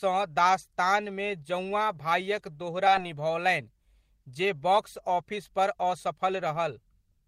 दास्तानमे जौआँ भाइक दोहरा निभओलनि, जे बॉक्स ऑफिस पर असफल रहल।